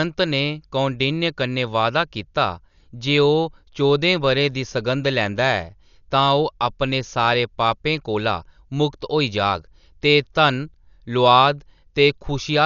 अनंत ने कौंडिन्य कन्नै वायदा कीता जे ओह् चौह्दें ब’रें दी सघंद लैंदा ऐ तां ओह् अपने सारे पापें कोला मुक्त होई जाग ते धन, लुआद ते खुशी